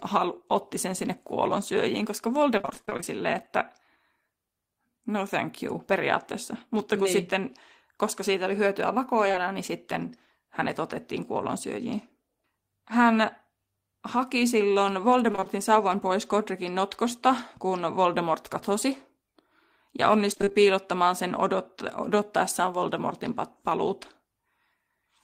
halu, otti sen sinne kuollon syöjiin, koska Voldemort oli silleen, että no thank you periaatteessa. Mutta kun niin. sitten, koska siitä oli hyötyä vakoajana, niin sitten hänet otettiin syöjiin. Hän haki silloin Voldemortin sauvan pois Godricin notkosta, kun Voldemort katosi, ja onnistui piilottamaan sen odot- odottaessaan Voldemortin paluut